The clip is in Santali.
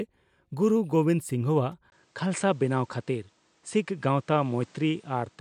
ᱜᱩᱨᱩ ᱜᱳᱵᱤᱱᱫᱚ ᱥᱤᱝᱦᱚᱣᱟᱜ ᱠᱷᱟᱞᱥᱟ ᱵᱮᱱᱟᱣ ᱠᱷᱟᱹᱛᱤᱨ ᱥᱤᱠᱷ ᱜᱟᱣᱛᱟ ᱢᱳᱭᱛᱨᱤ ᱟᱨ